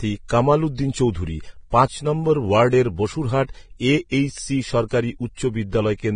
কামাল উদ্দিন চৌধুরী পাঁচ নম্বর ওয়ার্ডের Basurhat A H C সরকারী উচ্চ বিদ্যালয়